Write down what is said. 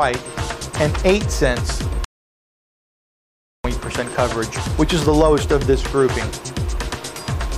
white and 8 cents 20% coverage, which is the lowest of this grouping.